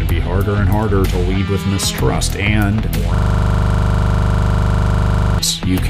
to be harder and harder to lead with mistrust, and more friends. You